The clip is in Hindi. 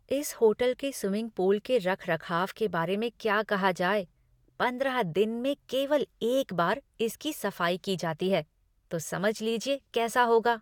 इस होटल के स्विमिंग पूल के रखरखाव के बारे में क्या कहा जाए, पंद्रह दिन में केवल एक बार इसकी सफाई की जाती है तो समझ लीजिए कैसा होगा!